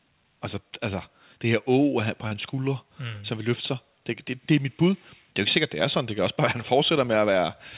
og så, altså, det her å på hans skuldre, mm. som vil løfte sig, det, det, det er mit bud. Det er jo ikke sikkert, det er sådan. Det kan også bare være, at han fortsætter med at være